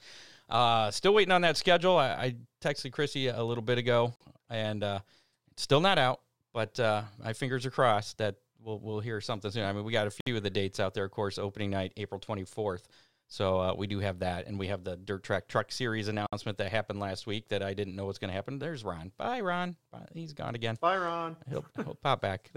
Uh, still waiting on that schedule. I, I, texted Chrissy a little bit ago, and uh, it's still not out, but uh, my fingers are crossed that we'll, we'll hear something soon. I mean, we got a few of the dates out there, of course, opening night, April 24th. So uh, we do have that, and we have the Dirt Track Truck Series announcement that happened last week that I didn't know was going to happen. There's Ron. Bye, Ron. Bye. He's gone again. Bye, Ron. He'll, he'll pop back.